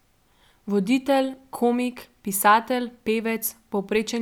Voditelj, komik, pisatelj, pevec, povprečen